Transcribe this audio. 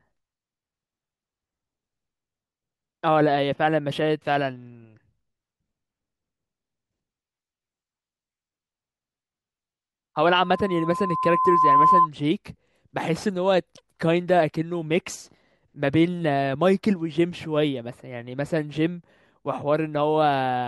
اه لا هي فعلا مشاهد فعلا هو انا عامه يعني مثلا الكاركترز يعني مثلا جيك بحس ان هو كايندا اكنه ميكس ما بين آه، مايكل وجيم شويه مثلا يعني مثلا جيم وحوار ان هو